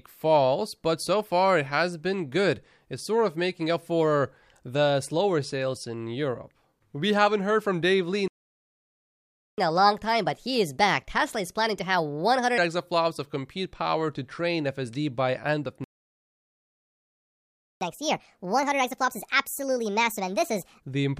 falls. But so far it has been good. It's sort of making up for the slower sales in Europe. We haven't heard from Dave Lee in a long time, but he is back. Tesla is planning to have 100 exaflops of compute power to train FSD by end of next year. 100 exaflops is absolutely massive, and this is the